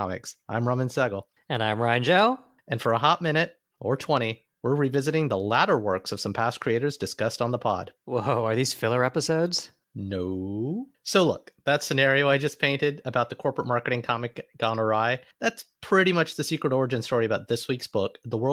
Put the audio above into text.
Comics. I'm Roman Segel. And I'm Ryan Joe. And for a hot minute, or 20, we're revisiting the latter works of some past creators discussed on the pod. Whoa, are these filler episodes? No. So look, that scenario I just painted about the corporate marketing comic gone awry, that's pretty much the secret origin story about this week's book, The World